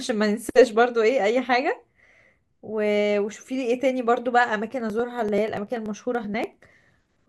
عشان ما ننساش برضو ايه اي حاجة و- وشوفيلي ايه تاني برضو بقى اماكن ازورها اللي هي الاماكن المشهورة هناك